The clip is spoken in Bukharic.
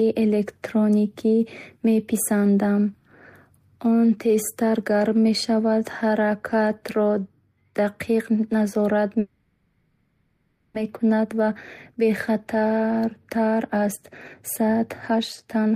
электрики меписандам. Он тезтар гарм мешавад, ҳароратро дақиқ назорат мекунад ва бехатартар аст сатҳаш танҳо